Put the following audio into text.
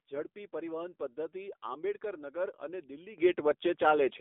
ઝડપી પરિવહન પદ્ધતિ આંબેડકર નગર અને દિલ્હી ગેટ વચ્ચે ચાલે